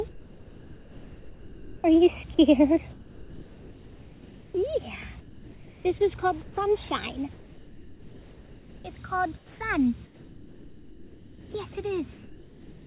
Are you scared? Yeah. This is called sunshine. It's called sun. Yes, it is.